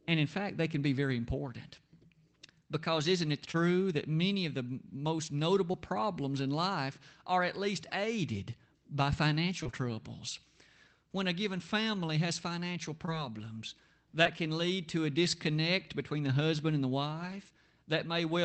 And in fact, they can be very important. Because isn't it true that many of the most notable problems in life are at least aided by financial troubles? When a given family has financial problems, that can lead to a disconnect between the husband and the wife. That may well